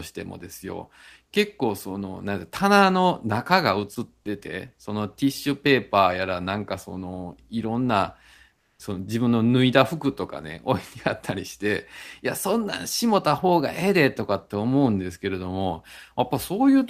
してもですよ結構そのなんて棚の中が映っててそのティッシュペーパーやらなんかそのいろんな。その自分の脱いだ服とかね 置いてあったりしていやそんなんしもた方がええでとかって思うんですけれどもやっぱそういう